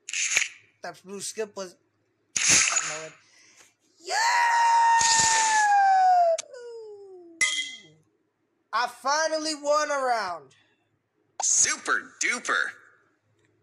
That blue Skip was. I know it. Yeah! I finally won a round. Super duper.